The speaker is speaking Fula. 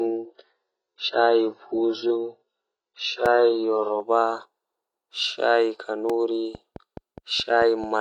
jannata booyel, Woodi wakkati feere haa kawye feere, Jamanu man